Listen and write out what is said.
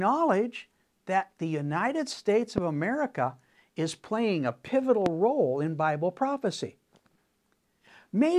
acknowledge that the United States of America is playing a pivotal role in Bible prophecy. Major